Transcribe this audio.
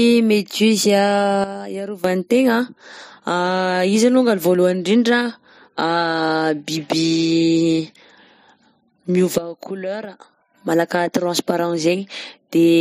méduse hiarovany tegna izy alongany voalohany indrindra biby miova couleur, malaka transparent zaigny, de